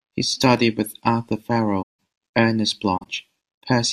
He studied with Arthur Farwell, Ernest Bloch, Percy